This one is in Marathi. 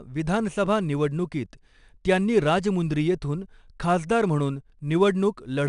विधानसभा निवडणुकीत त्यांनी राजमुंद्री येथून खासदार म्हणून निवडणूक